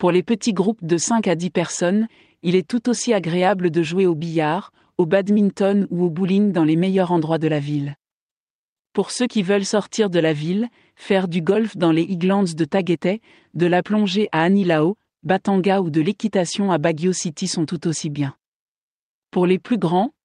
Pour les petits groupes de 5 à 10 personnes, il est tout aussi agréable de jouer au billard, au badminton ou au bowling dans les meilleurs endroits de la ville. Pour ceux qui veulent sortir de la ville, faire du golf dans les Highlands de Tagaytay, de la plongée à Anilao, Batanga ou de l'équitation à Baguio City sont tout aussi bien. Pour les plus grands,